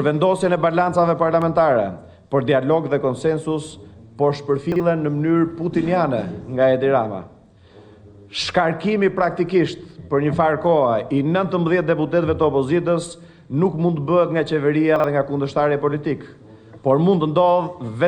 vendosjen e balancave parlamentare, për dialog dhe konsensus, por shpërfillen në mënyrë putiniane nga Edi Rama. Shkarkimi praktikisht për një farë koha i 19 deputetve të opozitës nuk mund të bëhet nga qeveria dhe nga kundështarje politikë, por mund të ndodhë